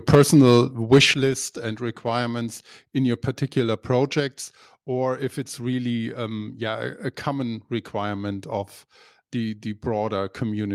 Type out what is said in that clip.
personal wish list and requirements in your particular projects, or if it's really, um, yeah, a, common requirement of the, the broader community